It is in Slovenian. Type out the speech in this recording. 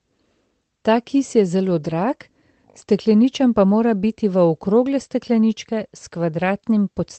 Ta kis je zelo drag, stekleničen pa mora biti v okrogle stekleničke s kvadratnim